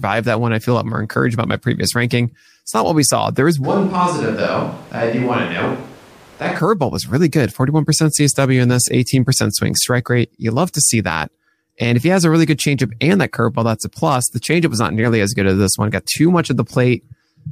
survive that one, I feel a lot more encouraged about my previous ranking. It's not what we saw. There is one positive though that I do want to note. That curveball was really good. 41% CSW in this, 18% swing strike rate. You love to see that. And if he has a really good changeup and that curveball, that's a plus. The changeup was not nearly as good as this one. Got too much of the plate.